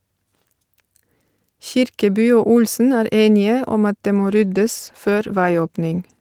Kirkeby og Olsen er enige om at det må ryddes før veiåpning.